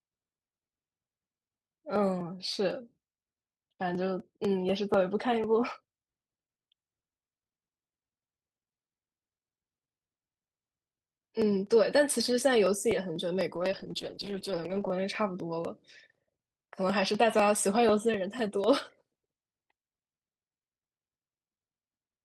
嗯，是，反正就嗯，也是走一步看一步，嗯，对。但其实现在游戏也很卷，美国也很卷，就是卷的跟国内差不多了。可能还是大家喜欢游戏的人太多了，